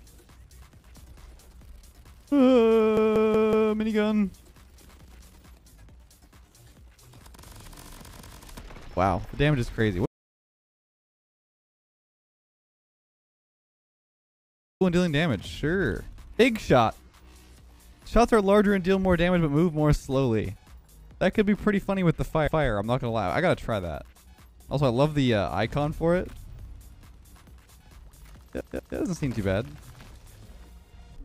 Uh, minigun. Wow, the damage is crazy. What when dealing damage, sure. Big shot. Shots are larger and deal more damage but move more slowly. That could be pretty funny with the fire. I'm not going to lie. I got to try that. Also, I love the uh, icon for it. It doesn't seem too bad.